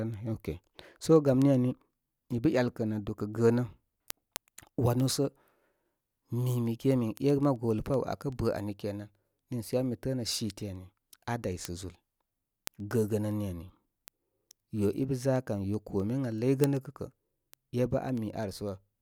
so gam ni ani mi pə ‘yalkə nə dúkə gəənə. Wanu so mi mi ge min é mabu gəw lə paw bə akə bə ani kenan. Niisə yabə mi təənə site ani. Adaysə zúl gəgən ən niŋ ani. Yo ibə za kə án yo kome ən aa ləy gənə kə ébə an mi ar so